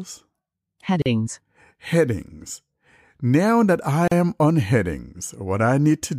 Headings. Headings. Now that I am on headings, what I need to